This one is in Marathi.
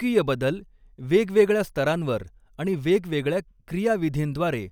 बदल वेगवेगळ्या स्तरांवर आणि वेगवेगळ्या क्रियाविधींद्वारे